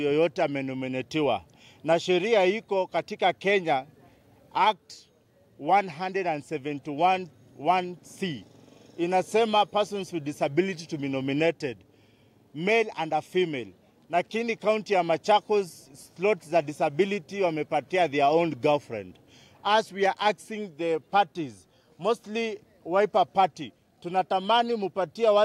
yoyote amenominatiwa, na sheria iko katika Kenya Act 171 1C inasema persons with disability to be nominated male and a female, lakini kaunti ya Machakos slots za disability wamepatia their own girlfriend as we are asking the parties, mostly Wiper Party, tunatamani mupatie wale